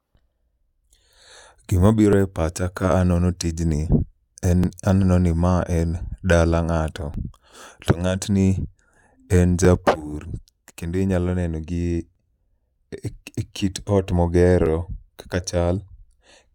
Gima biro e pacha ka anono tijni en aneno ni ma en dala ng'ato, to ng'atni en japur. Kendi nyalo neno gi kit ot mogero kaka chal,